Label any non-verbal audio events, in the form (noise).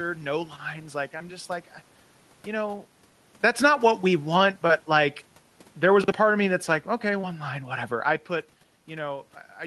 no (laughs) lines like I'm just like you know that's not what we want but like there was a part of me that's like okay one line whatever I put you know I,